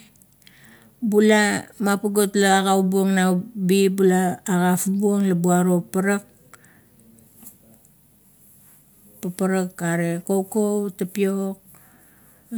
bula mapa gulot la pula agau buong nau ubi, bula agof buong la buaro paparak. Paparak ara kaukau, tapiok